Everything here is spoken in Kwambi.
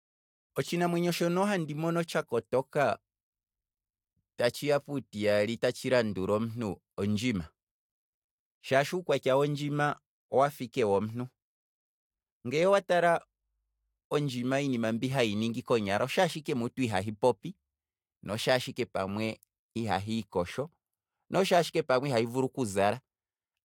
Otshinamwenyo shono handi mono tsha kotoka ta tshiya puutiyali tatshi landula omuntu, ondjima, shaashi uukwatya wondjima owafa ike womuntu, ngee watala ondjima iinima mbi hayi ningi konyala, oshaashi ike mutu ihahi popi noshaashi ike pamwe iha hiikosho, no shaashi ike pamwe ihahi vulu kuzala,